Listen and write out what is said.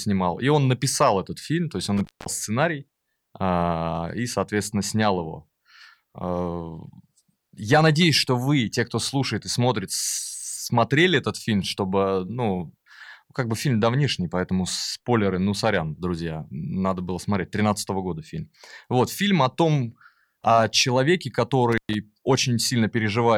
снимал. И он написал этот фильм, то есть он сценарий а, и, соответственно, снял его. А, я надеюсь, что вы, те, кто слушает и смотрит, смотрели этот фильм, чтобы, ну, как бы фильм давнишний, поэтому спойлеры, ну, сорян, друзья, надо было смотреть, 13 -го года фильм. Вот, фильм о том, о человеке, который очень сильно переживает